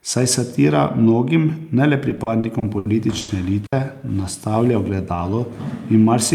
Saj satira mnogim, ne le pripadnikom politične elite, nastavlja ogledalo in marsikdo